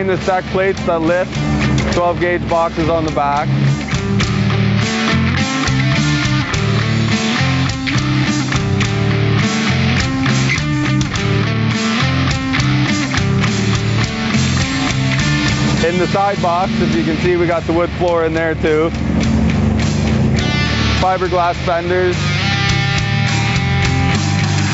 stainless deck plates that lift, 12 gauge boxes on the back. In the side box, as you can see, we got the wood floor in there too. Fiberglass fenders,